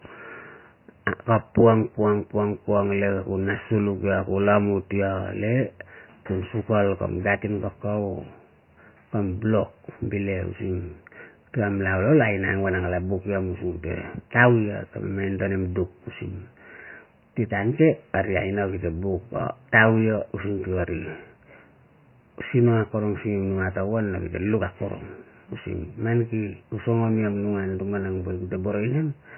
ka puang, puang, puang, puang le kunla suluk ia, ku lamut ia le ku sukal kam gaten kakau o kam blok bile using ti kam la ol, aina ang vanang kala buk iam using kute tauia ta mamain ta nem duk using ti tan ke, a ri aina kite buk a tauia using ti kari sinong akorong singim, numai a tawan na kite luk akorong using man ki osongon iam, numai a anutuman woe kute boro i nem